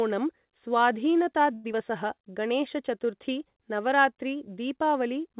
ओणम् स्वाधीनतादिवसः गणेशचतुर्थी, नवरात्रि, दीपावलि,